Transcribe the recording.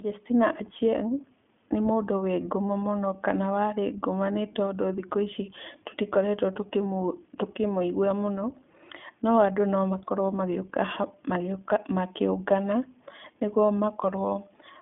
Conjestina Achieng, nĩ mũndũ wĩ ngumo mũno kana warĩ ngumo nĩ tondũ thikũ ici tũtikoretwo tũkĩmũigũa mũno no andũ no makorwo magĩũka hamwe, makĩũngana nĩgwo makorwo,